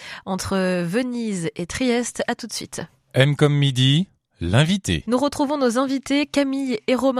entre Venise et Trieste. À tout de suite. M comme midi, l'invité. Nous retrouvons nos invités Camille et Romain